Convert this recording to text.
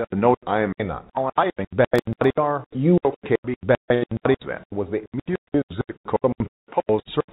No, I am not. All I think bad bodies are. You okay be bad bodies. That was the music composed.